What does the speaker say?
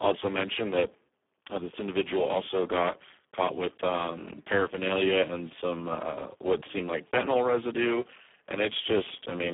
also mentioned that uh, this individual also got caught with um, paraphernalia and some uh, what seemed like fentanyl residue. And it's just, I mean,